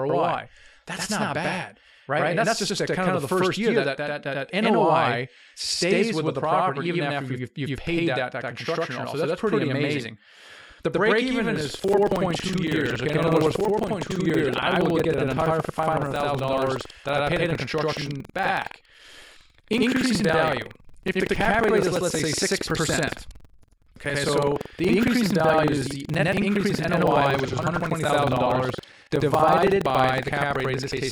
ROI. That's not bad right? And that's just a, kind of the first year that that that NOI stays with the property even after you've you've paid that that construction off. So that's pretty amazing. The break even is 4.2 years. Okay, in other words, 4.2 years, I will get that entire $500,000 that I paid in construction back. Increase in value. If the cap rate is let's say six percent, Okay, so the increase in value is the net increase in NOI, which is $120,000 divided by the cap rate, in this case,